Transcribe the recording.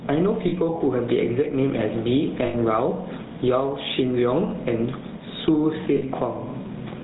I know People Who Have The exact name as B N Rao Yaw Shin Leong and Hsu Tse Kwang